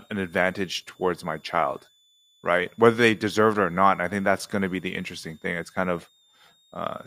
an advantage towards my child, right? Whether they deserve it or not. I think that's going to be the interesting thing. It's kind of uh,